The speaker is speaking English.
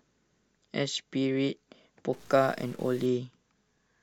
Espirit Pokka and Olay